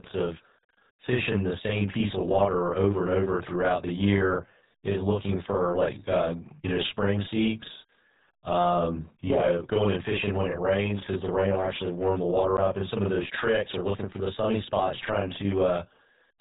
of fishing the same piece of water over and over throughout the year is looking for like uh, you know spring seeps. Um, you right. know, going and fishing when it rains because the rain will actually warm the water up, and some of those tricks are looking for the sunny spots, trying to uh,